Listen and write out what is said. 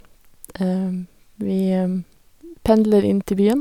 Vi pendler inn til byen